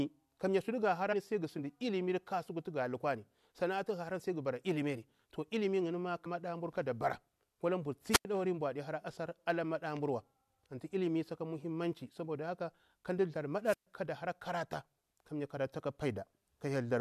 kamya sutuga harani sai sinda dimi ar harani tsuwa kamya sana'a tuga harani sai ga bara ilimirni tsuwa ilmi yinni ma ka maɗa mburu bara wala mbur tsi hiɗori mburu adi hara asarawa ala maɗa mburwa, antu ilimi tsaka muhimmanci saboda haka kamda tharmaɗar kada karata kanya karatu tsaka paida ka hyel thar